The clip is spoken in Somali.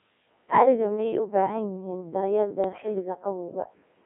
ariga miyee u baahan yihiin daryeel dheer xilliga qabowga